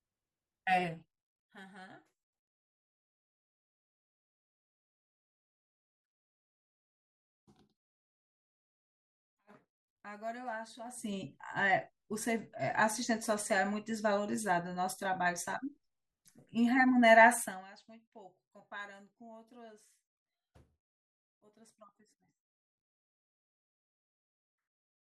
É. Aham. Agora eu acho assim, é, o ser- é, assistente social é muito desvalorizado no nosso trabalho, sabe? Em remuneração, eu acho muito pouco, comparando com outras, outras profissões.